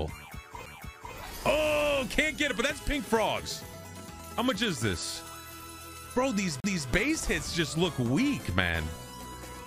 Oh, can't get it, but that's pink frogs. How much is this? Bro, these base hits just look weak, man.